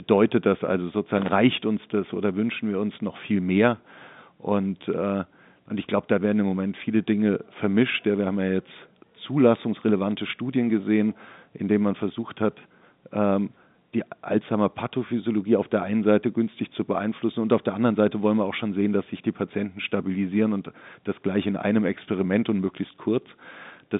bedeutet das also sozusagen? Reicht uns das oder wünschen wir uns noch viel mehr? Und, äh, und ich glaube, da werden im Moment viele Dinge vermischt. Ja, wir haben ja jetzt zulassungsrelevante Studien gesehen, in denen man versucht hat, ähm, die Alzheimer-Pathophysiologie auf der einen Seite günstig zu beeinflussen und auf der anderen Seite wollen wir auch schon sehen, dass sich die Patienten stabilisieren und das gleich in einem Experiment und möglichst kurz. Das